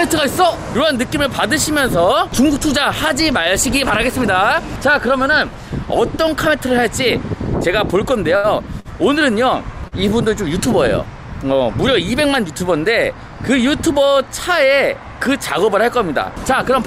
카메트가 있어? 이러한 느낌을 받으시면서 중국 투자 하지 마시기 바라겠습니다 자 그러면은 어떤 카메트를 할지 제가 볼 건데요 오늘은요 이분들 좀 유튜버예요 어, 무려 200만 유튜버인데 그 유튜버 차에 그 작업을 할 겁니다 자 그럼